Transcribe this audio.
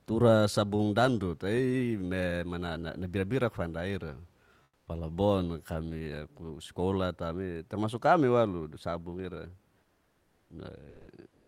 tura sabung dangdutai me mana nabira birak fanda ira falabona kami skola tamai tamasuk kami walu sasbung ira